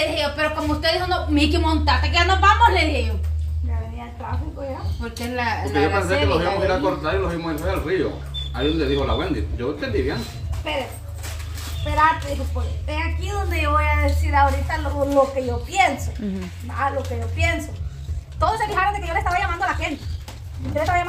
dije yo, pero como usted dijo, no, Mickey, montate, que ya nos vamos, le dije yo. Ya venía el tráfico ya. Porque en la. Porque yo pensé que los íbamos a ir a cortar y los íbamos a ir al río. Ahí donde dijo la Wendy. Yo entendí bien. Espera, espérate, pues, es aquí donde yo voy a decir ahorita lo, lo que yo pienso. ah, lo que yo pienso. Todos se fijaron de que yo le estaba llamando a la gente. Yo estaba llamando